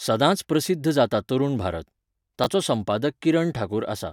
सद्दांच प्रसिध्द जाता तरूण भारत. ताचो संपादक किरण ठाकूर आसा.